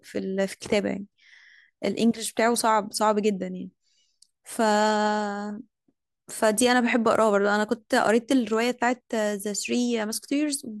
في ال- في الكتابه يعني الانجليش بتاعه صعب صعب جدا يعني ف فدي انا بحب اقراها برضه انا كنت قريت الروايه بتاعت ذا ثري ماسكتيرز